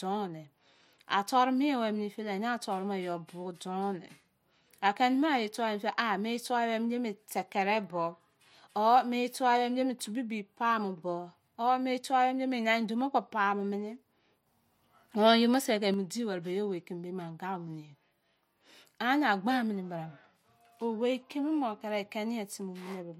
ne. A tory mien la, ena toru mo eya bodo ne. A keni pa eye tau a, e me tua weri emi yee tekẹre bo. Or eme tua weri emi eye mi tubi bi pamo bo. Or, e me tua weri emi eye ena endou bo kpo pamo mini. Mo eyebose ki mo di weri be owei kirii. Be me anga mini. Ani a gba mini brame, owei kini mo kini keni yo timi mini be